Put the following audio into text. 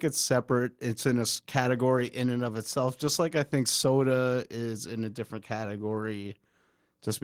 it's separate. It's in a category in and of itself, just like I think soda is in a different category just